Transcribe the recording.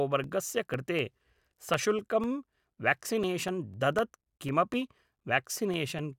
वयोवर्गस्य कृते सशुल्कं व्याक्सिनेशन् ददत् किमपि व्याक्सिनेशन्